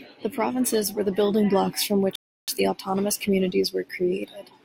The provinces were the "building-blocks" from which the autonomous communities were created.